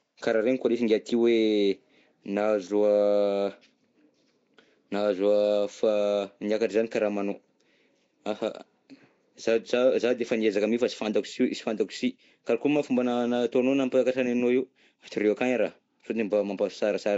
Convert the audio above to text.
Karaha regniko lesy ingahy ty hoe nahazo nahazo fa niakatra zany karamanao, aha zaho sa, zaho de efa niezaka mi, fa sy fantako soa, sy fantako si, karakory moa fomba na- nataonao nampiakatra ny anao io? Toroy akagny a raha, sao mba mahasarasara